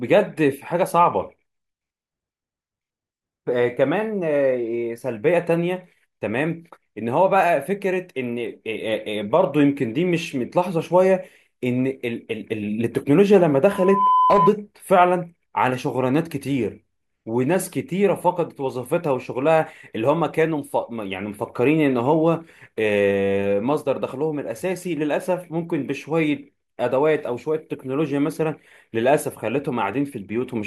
بجد في حاجة صعبة آه، كمان آه، سلبية تانية تمام ان هو بقى فكرة ان آه، آه، آه، برضو يمكن دي مش متلاحظة شوية ان ال- ال- ال- التكنولوجيا لما دخلت قضت فعلا على شغلانات كتير وناس كتيرة فقدت وظيفتها وشغلها اللي هم كانوا مف... يعني مفكرين ان هو آه، مصدر دخلهم الاساسي للأسف ممكن بشوية ادوات او شوية تكنولوجيا مثلا للأسف خلتهم قاعدين في البيوت ومش